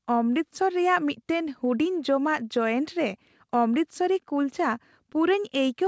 ᱚᱢᱨᱤᱛᱥᱚᱨ ᱨᱮᱭᱟᱜ ᱢᱤᱫᱴᱟᱝ ᱦᱩᱰᱤᱧ ᱡᱚᱢᱟᱜ ᱡᱳᱭᱮᱱᱴ ᱨᱮ ᱚᱢᱨᱤᱛᱥᱚᱨᱤ ᱠᱩᱞᱪᱟ ᱯᱩᱨᱟᱹᱧ ᱟᱹᱭᱠᱟᱹᱣ